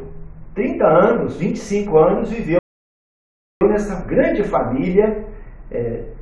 30 anos, 25 anos, viveu nessa grande família é,